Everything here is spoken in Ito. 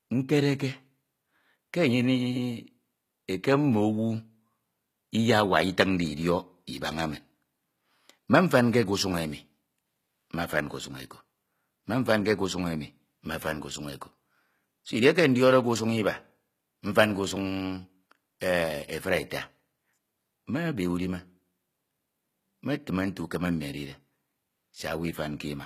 nkereke ke mme owu iyewok itinde idiọk ibaña. Me mfanke kusun emi me fan ke usuñ eke me mfanke ke usuñ emi mefan kusun eko soo edieke ndiokde k’usuñ lba mfan k’usuñ efudeta, me ebe udime, me time nto ukeme mmi edide siak owu ifanke ima